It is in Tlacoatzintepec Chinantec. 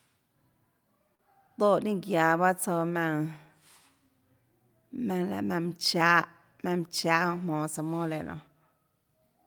toè ninâ guiaã baâ tsouã maùnã maùnã lahâ mønã chahåmønã chahå jonã jmonå tsouã mole nionê